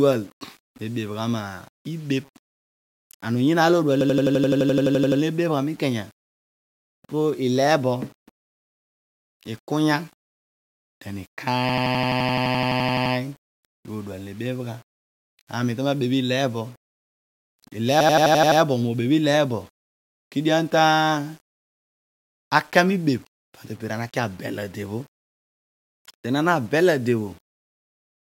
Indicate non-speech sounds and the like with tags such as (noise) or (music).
odual ne ebebh gha me- i bebh and oyión araar olo odrar neebebh gha mikanya po ileebe, ikunya, na ikaaay po bho odnal nebebh gha ami kaami abebh ieebo ilesbo me abehh, ileebo leidio ana to (hesitation) datai mibebh ana to pira mi ake abel ade bho dem ana ne abel ade bho,